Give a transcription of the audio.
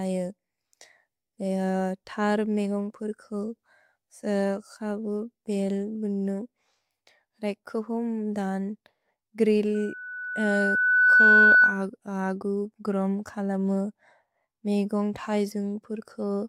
जये। तर् मे गुन्ग् पुर्कु सघवु बेल् बुनु। रेकुहुम् दन् ग्रिल् को अगु ग्रोम् खलमु। मे गुन्ग् तैजुन्ग् पुर्कु